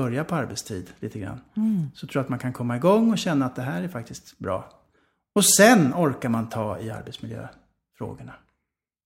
börja på arbetstid lite grann. Mm. Så tror jag att man kan komma igång och känna att det här är faktiskt bra. Och sen orkar man ta i arbetsmiljöfrågorna.